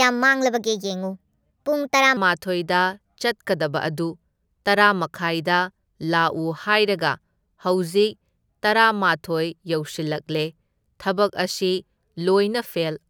ꯀꯌꯥꯝ ꯃꯥꯡꯂꯕꯒꯦ ꯌꯦꯡꯎ, ꯄꯨꯡ ꯇꯔꯥꯃꯥꯊꯣꯏꯗ ꯆꯠꯀꯗꯕ ꯑꯗꯨ ꯇꯔꯥꯃꯈꯥꯏꯗ ꯂꯥꯛꯎ ꯍꯥꯏꯔꯒ ꯍꯧꯖꯤꯛ ꯇꯔꯥꯃꯥꯊꯣꯏ ꯌꯧꯁꯤꯜꯂꯛꯂꯦ, ꯊꯕꯛ ꯑꯁꯤ ꯂꯣꯏꯅ ꯐꯦꯜ